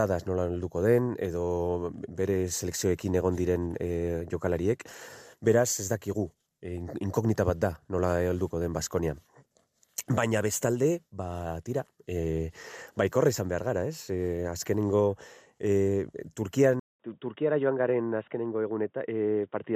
nola helduko den, edo bere selekzioekin egon diren e, jokalariek, beraz ez dakigu e, inkognita bat da nola helduko den Baskonia. Baina bestalde, ba, tira, e, ba, izan behar gara, ez? E, azkenengo e, Turkian, Turkiara joan garen azkenengo eguneta, e,